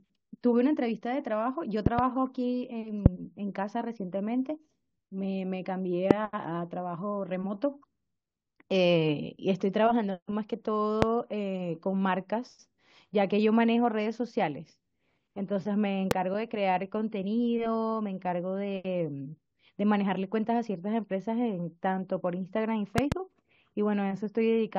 tuve una entrevista de trabajo. Yo trabajo aquí en, en casa recientemente. Me, me cambié a a trabajo remoto. eh, y estoy trabajando más que todo eh, con marcas, ya que yo manejo redes sociales. Entonces me encargo de crear contenido, me encargo de, mm, de manejarle cuentas a ciertas empresas en tanto por Instagram y Facebook. Y bueno, a eso estoy dedicada